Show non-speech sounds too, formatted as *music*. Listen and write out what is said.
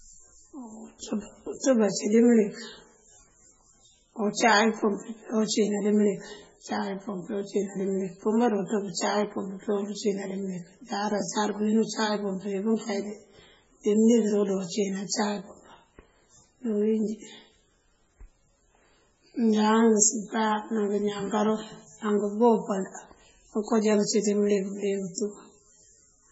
Uţëb acíri mëlik, ocaay umpëmp ocíiná dí mëlik, ocaay umpëmp ocíiná dí mëlik. Përëmeru uţëb ucaay umpëmp peewun káciináan dí mëlik. Jáaţ këëncar kawín ucaay umpëmp dí pankay. Dí mëlik dúunjoon uncíiná, ucáay umpëmp dí bëëwínjí. Mëënjáaţ, dí ngësipa, dí ngënjankalo, nángëëboopal, ngëënkoo já ngëcínţi mëlik bëliyëng tu *hesitation*